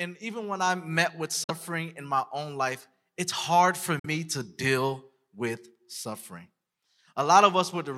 and even when I met with suffering in my own life, it's hard for me to deal with suffering. A lot of us would